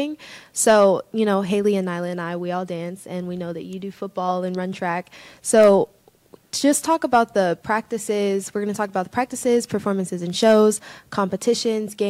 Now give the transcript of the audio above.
So, you know, Haley and Nyla and I, we all dance, and we know that you do football and run track. So, just talk about the practices. We're going to talk about the practices, performances and shows, competitions,